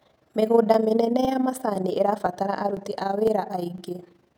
Mĩgũnda mĩnene ya macani ĩrabatara aruti a wĩra aingĩ.